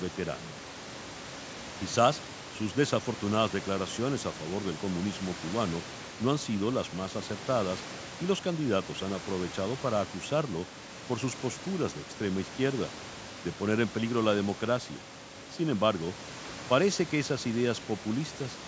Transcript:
veterano? Quizás sus desafortunadas declaraciones a favor del comunismo cubano no han sido las más acertadas y los candidatos han aprovechado para acusarlo por sus posturas de extrema izquierda, de poner en peligro la democracia. Sin embargo, Parece que esas ideas populistas